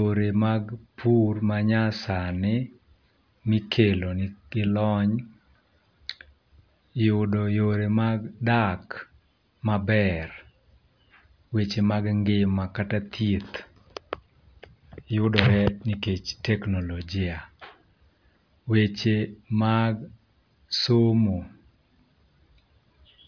yore mag pur manyasani mikelo gi lony yudo, yore mag dak maber, weche mag ngima kata thieth, yuodre nikech teknolojia. weche mag somo